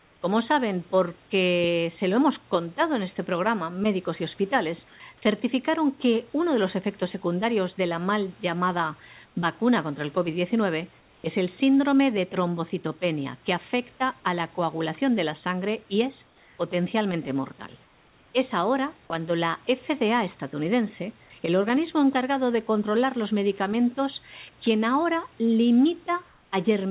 Como saben, porque se lo hemos contado en este programa, médicos y hospitales certificaron que uno de los efectos secundarios de la mal llamada vacuna contra el COVID-19 es el síndrome de trombocitopenia, que afecta a la coagulación de la sangre y es potencialmente mortal. Es ahora cuando la FDA estadounidense, el organismo encargado de controlar los medicamentos, quien ahora limita ayer